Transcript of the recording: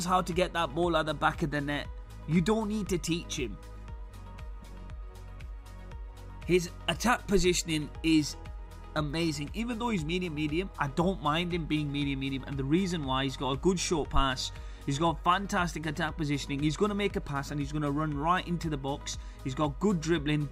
how to get that ball at the back of the net. You don't need to teach him. His attack positioning is amazing. Even though he's medium medium, I don't mind him being medium medium. And the reason why he's got a good short pass, he's got fantastic attack positioning. He's going to make a pass and he's going to run right into the box. He's got good dribbling,